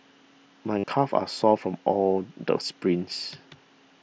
my calves are sore from all the sprints